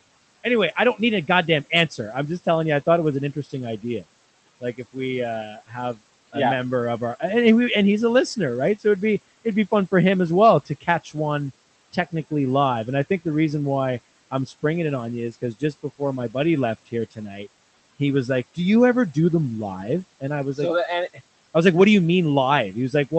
Anyway, I don't need a goddamn answer. I'm just telling you, I thought it was an interesting idea. Like, if we uh, have a yeah. member of our and he and he's a listener, right? So it'd be it'd be fun for him as well to catch one technically live. And I think the reason why I'm springing it on you is because just before my buddy left here tonight, he was like, "Do you ever do them live?" And I was like, so the, and- "I was like, what do you mean live?" He was like,